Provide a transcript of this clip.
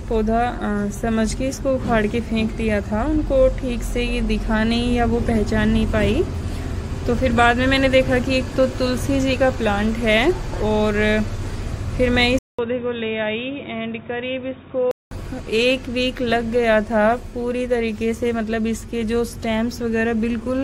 पौधा समझ के इसको उखाड़ के फेंक दिया था उनको ठीक से ये दिखा नहीं या वो पहचान नहीं पाई तो फिर बाद में मैंने देखा कि एक तो तुलसी जी का प्लांट है और फिर मैं इस पौधे को ले आई एंड करीब इसको एक वीक लग गया था पूरी तरीके से मतलब इसके जो स्टैम्प्स वगैरह बिल्कुल